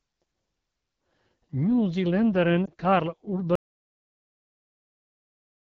Newzealenderen Karl Urban